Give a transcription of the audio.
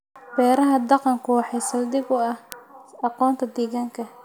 Beeraha dhaqanku waxa saldhig u ah aqoonta deegaanka.